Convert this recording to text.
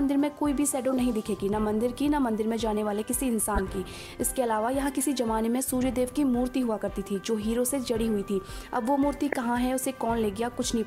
मंदिर में कोई भी शेडो नहीं दिखेगी ना मंदिर की ना मंदिर में जाने वाले किसी इंसान की इसके अलावा यहाँ किसी ज़माने में सूर्य देव की मूर्ति हुआ करती थी जो हीरो से जड़ी हुई थी अब वो मूर्ति कहाँ है उसे कौन ले गया कुछ नहीं